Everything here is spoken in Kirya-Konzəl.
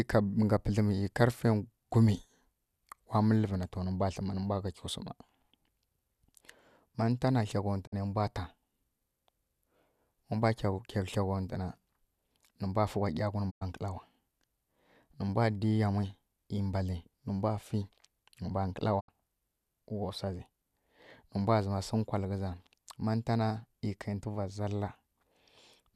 ga pǝdlǝmi ei karfe gumi wa mǝllǝvǝ na to nǝ mbwa ˈma tli nǝmbwa ma tsa swi ˈma ma nǝtana klaghwanwtu ne mbwa ta ma mbwa kya klaghwauntǝ na ne mbwa fǝ wgha ˈyaghuǝ nǝ kǝlawa nǝ mbwa di yamwi ei mbadli nǝ mbwa nǝ mbwa kǝlawa ghwa sa zi nǝ mbwa zǝma sǝ nkwalǝ ghǝza ma nǝntana e kai ntuvwa zalla